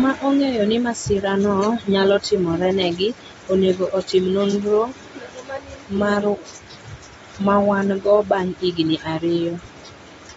ong'eyo ni masira no nyalo timorenegi onego otim nonro mar wang� bang� higni ariyo.